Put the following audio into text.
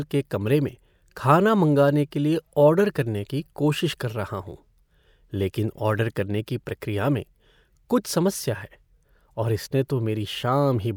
के कमरे में खाना मंगाने के लिए ऑर्डर करने की कोशिश कर रहा हूँ, लेकिन ऑर्डर करने की प्रक्रिया में कुछ समस्या है, और इसने तो मेरी शाम ही